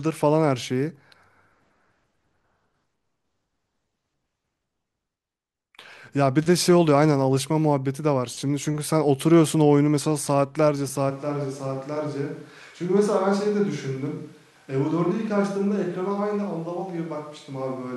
falan her şeyi. Ya bir de şey oluyor aynen alışma muhabbeti de var. Şimdi çünkü sen oturuyorsun o oyunu mesela saatlerce saatlerce saatlerce. Çünkü mesela ben şeyi de düşündüm. EU dördü ilk açtığımda ekrana aynı andaval gibi bakmıştım abi böyle.